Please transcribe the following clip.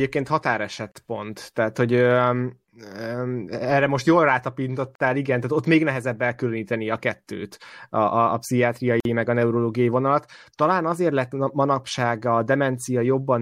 egyébként határeset pont, tehát hogy ö, erre most jól rátapintottál, igen, tehát ott még nehezebb elkülöníteni a kettőt, a, a, a pszichiátriai meg a neurológiai vonalat. Talán azért lett manapság a demencia jobban